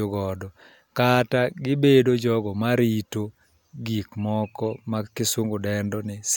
godo. Kata gibedo jogo ma rito gik moko mag kisungu dendo ni